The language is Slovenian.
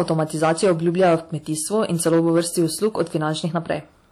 avtomatizacijo obljubljajo v kmetijstvu in celo v vrsti uslug od finančnih naprej.